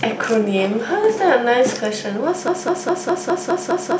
acronym how is that a nice question what's